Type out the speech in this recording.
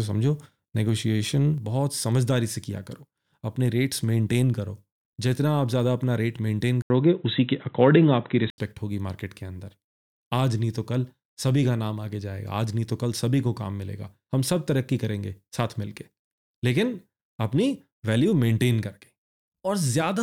समझो नेगोशिएशन बहुत समझदारी से किया करो अपने रेट्स मेंटेन करो जितना आप ज़्यादा अपना रेट मेंटेन करोगे उसी के अकॉर्डिंग आपकी रिस्पेक्ट होगी मार्केट के अंदर आज नहीं तो कल सभी का नाम आगे जाएगा आज नहीं तो कल सभी को काम मिलेगा हम सब तरक्की करेंगे साथ मिलके लेकिन अपनी वैल्यू मेंटेन करके और ज़्यादा